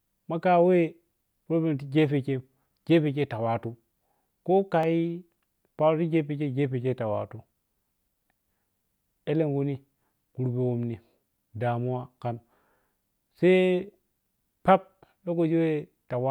makha weh bomi ta gepegei gepegei ta wattu kho khayi paroh ta gepe-gei, gepegei ta wattu alenkhu ni kurbo womni damuwa khan sai pep lokaci khei ta